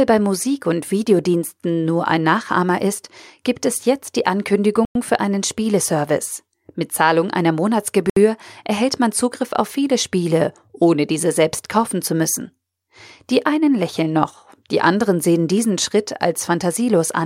bei Musik- und Videodiensten nur ein Nachahmer ist, gibt es jetzt die Ankündigung für einen Spieleservice. Mit Zahlung einer Monatsgebühr erhält man Zugriff auf viele Spiele, ohne diese selbst kaufen zu müssen. Die einen lächeln noch, die anderen sehen diesen Schritt als fantasielos an,